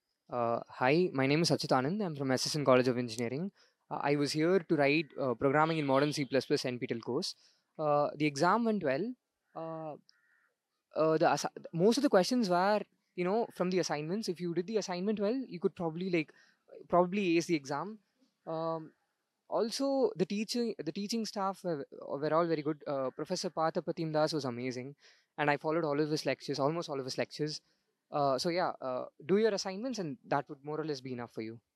Uh, hi, my name is Sachit Anand. I'm from SSN College of Engineering. Uh, I was here to write uh, Programming in Modern C++ NPTEL course. Uh, the exam went well. Uh, uh, the most of the questions were, you know, from the assignments. If you did the assignment well, you could probably like probably ace the exam. Um, also, the teaching the teaching staff were, were all very good. Professor Partha Pratim Das was amazing, and I followed all of his lectures, almost all of his lectures. Uh, so yeah, uh, do your assignments and that would more or less be enough for you.